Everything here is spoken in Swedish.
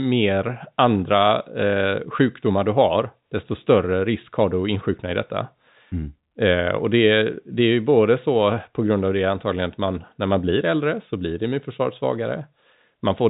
mer andra eh, sjukdomar du har, desto större risk har du att insjukna i detta. Mm. Eh, och det, det är ju både så på grund av det antagligen att man, när man blir äldre så blir immunförsvaret svagare. Man får